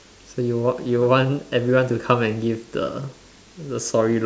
so you want you want everyone to come and give the the sorry